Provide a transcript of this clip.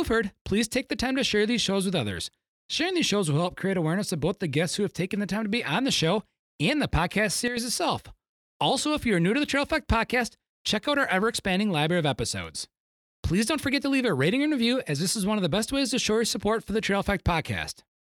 heard, please take the time to share these shows with others. Sharing these shows will help create awareness of both the guests who have taken the time to be on the show and the podcast series itself. Also, if you are new to the Trail Effect podcast, check out our ever expanding library of episodes. Please don't forget to leave a rating and review, as this is one of the best ways to show your support for the Trail Effect podcast.